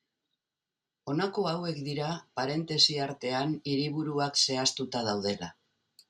Honako hauek dira, parentesi artean hiriburuak zehaztuta daudela.